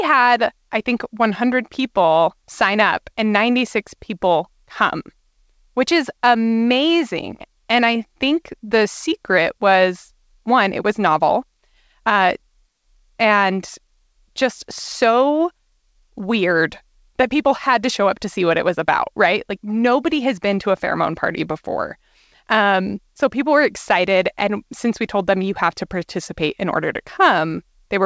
had, I think, 100 people sign up and 96 people come, which is amazing. And I think the secret was one, it was novel uh, and just so weird that people had to show up to see what it was about, right? Like nobody has been to a pheromone party before. Um, so people were excited. And since we told them you have to participate in order to come, they were